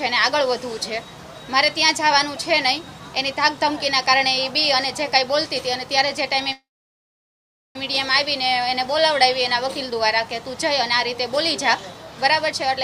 છે ને આગળ વધવું છે મારે ત્યાં જવાનું છે નહીં એની ધાક ધમકીના કારણે એ બી અને જે કાંઈ બોલતી હતી અને ત્યારે જે ટાઈમે મીડિયામાં આવીને એને બોલાવડાવી એના વકીલ દ્વારા કે તું જઈ અને આ રીતે બોલી જા બરાબર છે એટલે